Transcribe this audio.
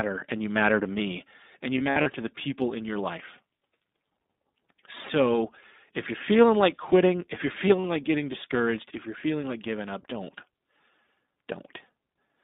and you matter to me, and you matter to the people in your life. So if you're feeling like quitting, if you're feeling like getting discouraged, if you're feeling like giving up, don't. Don't.